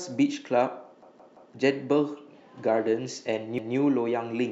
Beach Club Jedburgh Gardens and New Loyang